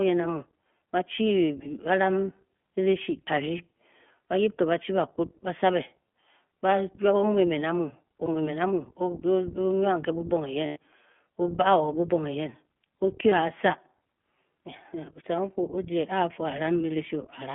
oyen amuz. ba chi Ba ram ereshi a rdi. ba yip to bachi bakwud ba sabe. ba juap amu emen a mu. omu emen o o nwang ke bubong eyen. o baa o bubong eyen. o kye oasa enhe osang okwu o–jie. a a fu a ram ereshi o. a